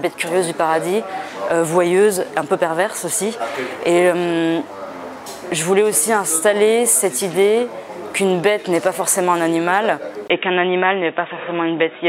bête curieuse du paradis, euh, voyeuse, un peu perverse aussi Et euh, je voulais aussi installer cette idée qu'une bête n'est pas forcément un animal et qu'un animal n'est pas forcément une bête. Il y